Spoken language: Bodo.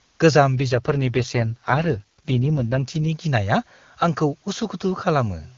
गोजाम बिजाबफोरनि बेसेन आरो बिनि मोनदांथिनि गिनाया आंखौ उसुखुथु खालामो।